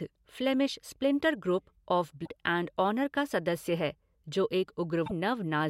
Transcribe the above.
Flemish splinter group of and Honour का सदस्य है, जो एक उग्रवादी नव नाज़ी